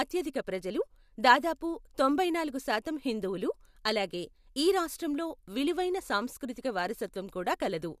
అత్యధిక ప్రజలు, దాదాపు తొంభైనాలుగు శాతం హిందువులు, అలాగే ఈ రాష్ట్రంలో విలువైన సాంస్కృతిక వారసత్వం కూడా కలదు.